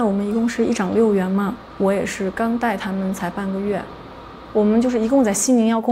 我们一共是一长六员嘛，我也是刚带他们才半个月，我们就是一共在西宁要工